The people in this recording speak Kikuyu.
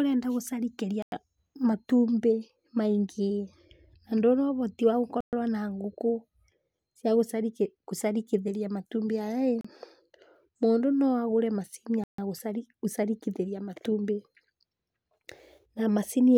ũrenda gũcarikĩria matumbĩ maingĩ na ndũna ũhoti wa gũkorwa na ngũkũ cia gũcarikĩthĩria matumbĩ aya ĩ, mũndũ no agũre macini ya gũcarikĩthiria matumbĩ, na macini